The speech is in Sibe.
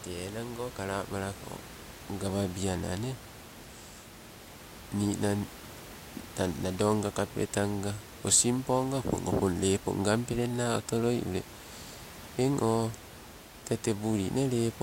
wate enango kalamalako gawabianane, ninang tang nado nga kapetan nga osimpo nga opong opon lepo ngan pelenna otoloi ule, eng o, te tebuli nee lepo